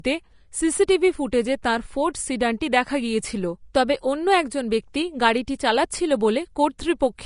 CCTV ফুটেজে তাঁর Ford সিডানটি দেখা গিয়েছিল, তবে অন্য একজন ব্যক্তি গাড়িটি চালাচ্ছিল বলে কর্তৃপক্ষের